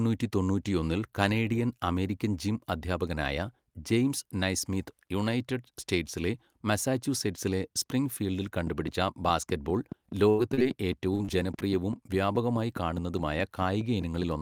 എണ്ണൂറ്റി തൊണ്ണൂറ്റിയൊന്നിൽ Canadian American gym അധ്യാപകനായ ജെയിംസ് നൈസ്മിത്ത് യുണൈറ്റഡ് സ്റ്റേറ്റ്സിലെ മസാച്യുസെറ്റ്സിലെ സ്പ്രിംഗ്ഫീൽഡിൽ കണ്ടുപിടിച്ച ബാസ്കറ്റ്ബോൾ ലോകത്തിലെ ഏറ്റവും ജനപ്രിയവും വ്യാപകമായി കാണുന്നതുമായ കായിക ഇനങ്ങളിൽ ഒന്നായി